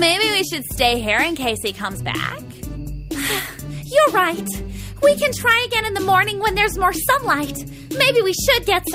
Maybe we should stay here in case he comes back. You're right. We can try again in the morning when there's more sunlight. Maybe we should get